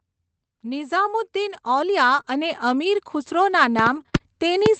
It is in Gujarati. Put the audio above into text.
નિઝામુદ્દીન ઔલિયા અને અમીર ખુસરોના નામ તેની